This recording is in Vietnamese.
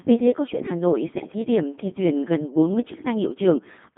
Vì thế, câu chuyện Hà Nội sẽ thí điểm thi tuyển gần 40 chức danh hiệu trưởng